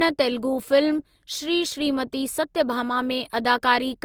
Telugu film 'Shri Shrimati Satyabhama' 'में अदाकारी